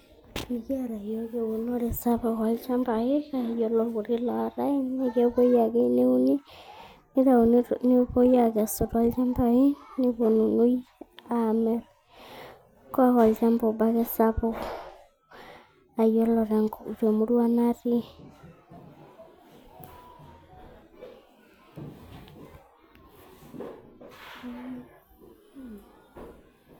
Mikiata yiook ewunore sapuk olchambai kake wore ilkuti lotai kepuoi ake newuni nepuoi akesu tolchambai neponunui amir enaa olchamba ake obo sapuk nayiolo temurua natii